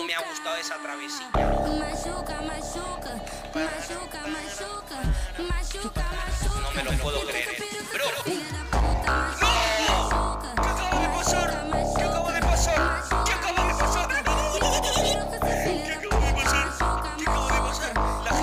me ha gustado esa travesía. No me lo puedo creer. Bro.